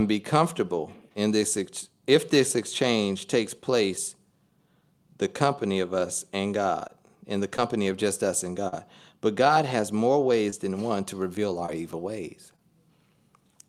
be comfortable in this ex- if this exchange takes place the company of us and God in the company of just us and God but God has more ways than one to reveal our evil ways